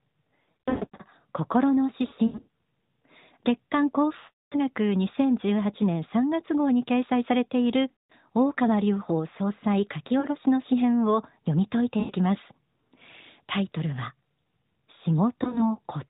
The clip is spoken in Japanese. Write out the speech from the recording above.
今日は心の指針月刊幸福学2018年3月号に掲載されている大川隆法総裁書き下ろしの詩編を読み解いてきますタイトルは仕事のコ